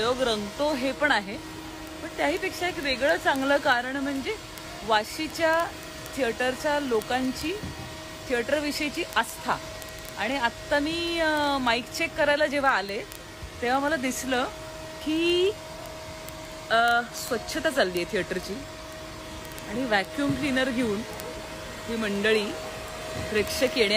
प्रयोग रंगतो हे पण आहे पण त्याहीपेक्षा एक वेगळं चांगलं कारण म्हणजे वाशीच्या थिएटरच्या लोकांची थिएटरविषयीची आस्था आणि आत्ता मी माईक चेक करायला जेव्हा आले तेव्हा मला दिसलं की स्वच्छता चालली आहे थिएटरची आणि व्हॅक्युम क्लिनर घेऊन ही मंडळी प्रेक्षक